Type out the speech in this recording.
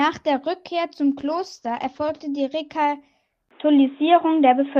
Nach der Rückkehr zum Kloster erfolgte die Rekatholisierung der Bevölkerung.